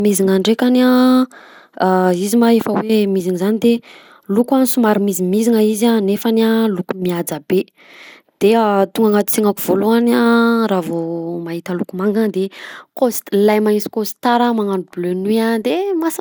mezina ndrekany a, a izy ma efa hoe mizina zany de loko a somary mizimizina izy a nefany a loko mihaja be de a tonga agnaty sainako voalohany a raha vao mahita loko manga cos- lelalahy magnisy costara magnano bleu nuit a de ma-